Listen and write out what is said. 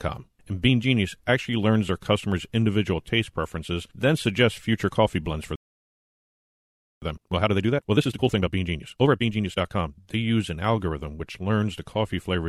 And Bean Genius actually learns their customers' individual taste preferences, then suggests future coffee blends for them. Well, how do they do that? Well, this is the cool thing about Bean Genius. Over at beangenius.com, they use an algorithm which learns the coffee flavors